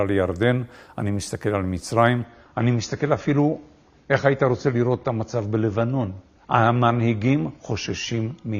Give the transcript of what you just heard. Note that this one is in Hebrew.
על ירדן, אני מסתכל על מצרים, אני מסתכל אפילו איך היית רוצה לראות את המצב בלבנון. המנהיגים חוששים